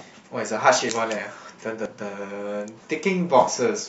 oh it's a heart shape one leh taking boxes